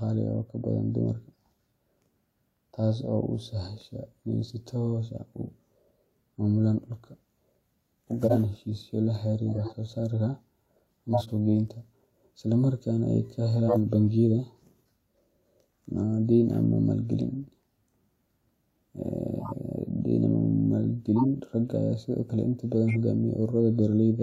dhaqaale oo ka badan dumarka, taas oo u sahasha inay si toos ah u maamulaan dhulka, u galaan heshiisyo la xiriira wax-soo-saarka ama suuq-geynta, isla markaana ay ka helaan bangiyada deyn ama maalgelin. Ragga ayaa sidoo kale inta badan hoggaamiya ururada beeraleyda